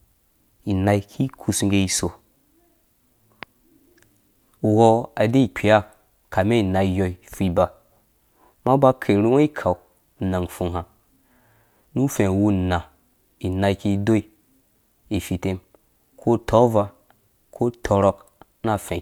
iki ikusu ngge siso, uwɔ ae ikpea ukami inai iyɔ ipfuri iba, amma ungo uba ukerhu ngo ikan unang pfung nu ufɛ uwu unãã, inai iki idoi ififitem uko utɔɔva, ukɔ utɔrhɔk na afɛ̃